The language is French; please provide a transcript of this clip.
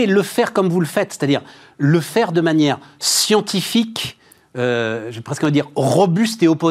le faire comme vous le faites, c'est-à-dire le faire de manière scientifique, euh, je vais presque dire robuste et